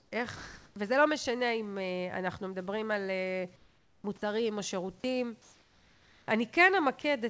איך, וזה לא משנה אם אה, אנחנו מדברים על אה, מוצרים או שירותים. אני כן אמקד